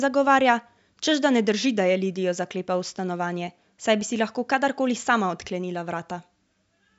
zagovarja, češ da ne drži, da je Lidijo zaklepal v stanovanje, saj bi si lahko kadar koli sama odklenila vrata.